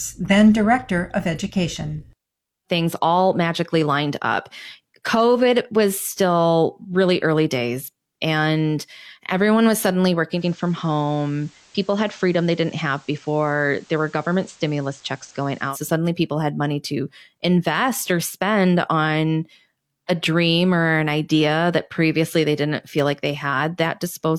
then Director of Education. Things all magically lined up. COVID was still really early days, and everyone was suddenly working from home. People had freedom they didn't have before. There were government stimulus checks going out. So suddenly people had money to invest or spend on a dream or an idea that previously they didn't feel like they had that